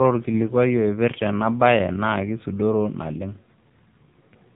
olkilikuai oipirta ena baye naa keisudoro naleng.